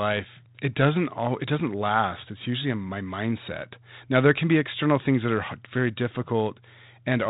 life, it doesn't all it doesn't last. It's usually my mindset. Now there can be external things that are very difficult and